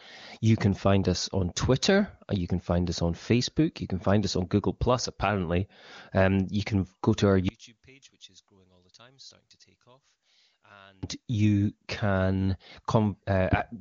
You can find us on Twitter. You can find us on Facebook. You can find us on Google Plus, apparently. Um, you can go to our YouTube page, which is growing all the time, starting to take off. And you can com- uh,